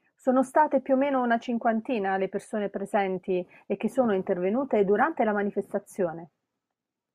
Sono state più o meno una cinquantina le persone presenti e che sono intervenute durante la manifestazione.